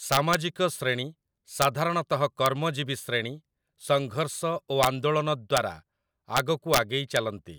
ସାମାଜିକ ଶ୍ରେଣୀ, ସାଧାରଣତଃ କର୍ମଜୀବୀ ଶ୍ରେଣୀ, ସଂଘର୍ଷ ଓ ଆନ୍ଦୋଳନ ଦ୍ୱାରା ଆଗକୁ ଆଗେଇ ଚାଲନ୍ତି ।